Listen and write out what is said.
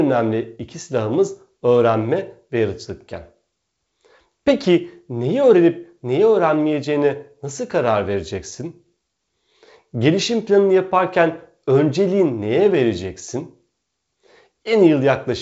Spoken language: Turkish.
önemli iki silahımız öğrenme ve yaratıcılıkken. Peki neyi öğrenip neyi öğrenmeyeceğine nasıl karar vereceksin? Gelişim planını yaparken önceliği neye vereceksin? Yeni yıl